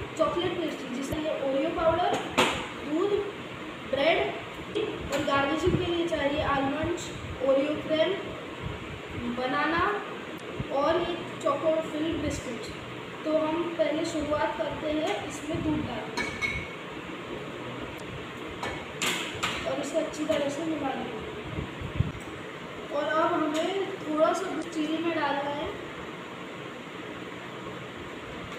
chocolate pastry जिसके चाहिए Oreo powder दूध ब्रेड और गार्निशिंग के लिए चाहिए आलमंड ओरियो क्रेम बनाना और एक चॉको फिल्ड बिस्किट तो हम पहले शुरुआत करते हैं इसमें दूध डाल और इसे अच्छी तरह से मिला और अब हमें थोड़ा सा